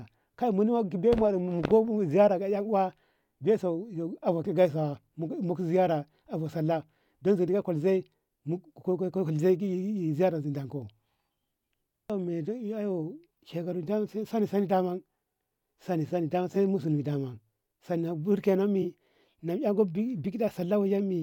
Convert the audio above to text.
kai mu wane gesu yan uwa geso ziyara kai yan uwa gaisu yu muk ziyara abo sallah deizi muk kul se muk ey ziyara danko aw shekaro dama sani sani dama sani sani dama sai musulmi daman sanan burgeno mi na ey ko biki da salau yan mi